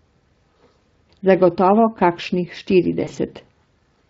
Zagotovo kakšnih štirideset.